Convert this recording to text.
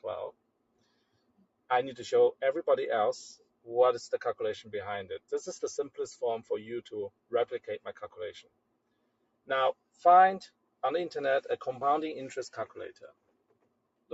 well. I need to show everybody else what is the calculation behind it. This is the simplest form for you to replicate my calculation. Now find on the internet a compounding interest calculator.